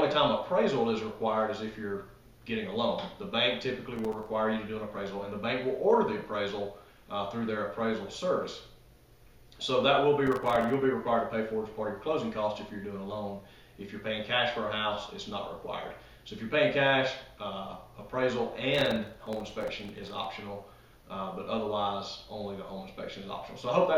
only time appraisal is required is if you're getting a loan. The bank typically will require you to do an appraisal, and the bank will order the appraisal uh, through their appraisal service. So that will be required. You'll be required to pay for it as part of your closing cost if you're doing a loan. If you're paying cash for a house, it's not required. So if you're paying cash, uh, appraisal and home inspection is optional, uh, but otherwise only the home inspection is optional. So I hope that